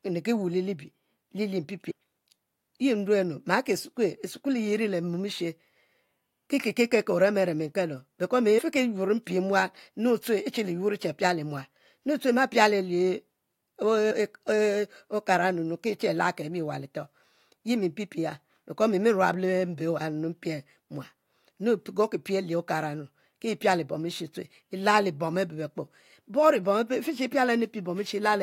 nriki wul le libie yi mpipia, yi nruenu maki e'sukue, e'sukuel yi ri le mom e'she, kiki ki kel ki orem a're mi nkelo bwro mi mfiki yur mpie mual nu tue e'che yuri e'piah mual, nu tue ma piala e e okara nu ki che laliye wa litoh, yi mi mpipie nu emi nu piali ayi okara ki piali mom eshe tue e lalibom abe bekpo e fe che e piale nu pie bom eshe lalemi